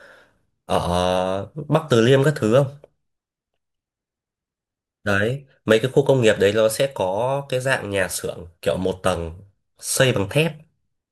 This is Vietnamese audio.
ở Bắc Từ Liêm các thứ không đấy mấy cái khu công nghiệp đấy nó sẽ có cái dạng nhà xưởng kiểu một tầng xây bằng thép